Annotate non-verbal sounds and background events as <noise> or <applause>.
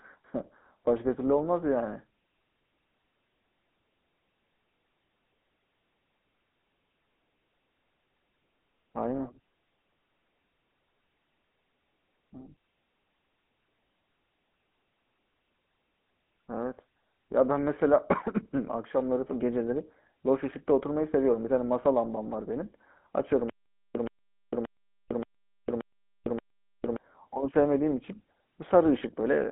<laughs> Başka türlü olmaz yani. Aynen. Hı. Evet. Ya ben mesela <clears throat> akşamları, geceleri loş ışıkta oturmayı seviyorum. Bir tane masa lambam var benim. Açıyorum Onu sevmediğim için bu sarı ışık böyle e,